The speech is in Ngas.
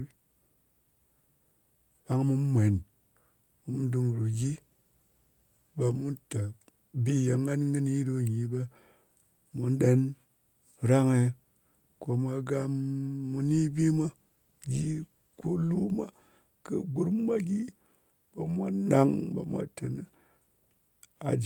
ɓe mu mwen. Kum du ru gyi, ɓe mu lɨ tè, bi ngan kɨni ɗo nyɨ, ɓe mu ɗen rang-e? Ko mwa gam. Mu ni bi mwa gyi, kɨ lu mwa, kɨ gurm mwa gyi. Ɓe mwa nang ɓe mwa teni a jɨ